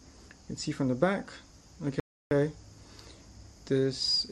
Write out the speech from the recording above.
you can see from the back okay this